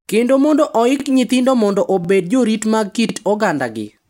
kendo mondo oik nyithindo mondo obed jorit mag kit ogandagi.